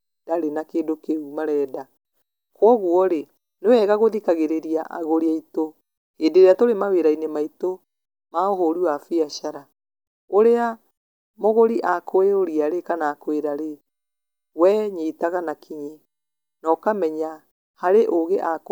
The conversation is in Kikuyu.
ndarĩ na kĩndũ kĩu marenda, koguo rĩ, nĩ wega gũthikagĩrĩria agũri aitũ, hĩndĩ ĩrĩa tũrĩ mawĩra-inĩ maitũ ma ũhũri wa biacara, ũrĩa mũgũri akũria rĩ, kana akwĩra rĩ, wee nyitaga na kĩ nokamenyaga, harĩ ũgĩ